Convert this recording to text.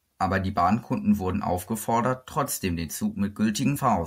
Aber die Bahnkunden wurden aufgefordert, trotzdem den Zug mit gültigem